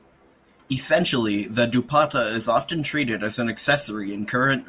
Essentially, the dupatta is often treated as an accessory in current